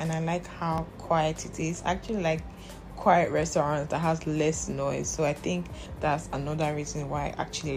and I like how quiet it is. I actually like quiet restaurants that has less noise. So I think that's another reason why I actually